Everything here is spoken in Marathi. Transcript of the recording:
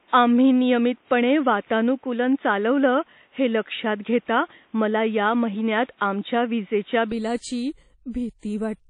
आम्ही नियमितपणे वातानुकूलन चालवलं हे लक्षात घेता मला या महिन्यात आमच्या विजेच्या बिलाची भीती